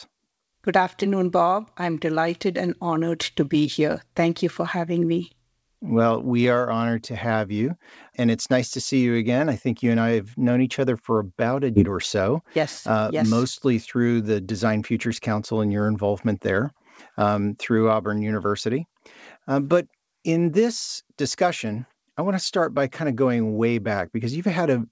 Good afternoon, Bob. I'm delighted and honored to be here. Thank you for having me. Well, we are honored to have you. And it's nice to see you again. I think you and I have known each other for about a or so. Yes. Uh, yes. Mostly through the Design Futures Council and your involvement there um, through Auburn University. Uh, but in this discussion, I want to start by kind of going way back because you've had a,